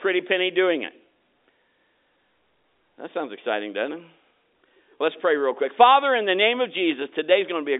pretty penny doing it. That sounds exciting, doesn't it? Let's pray real quick. Father, in the name of Jesus, today's going to be a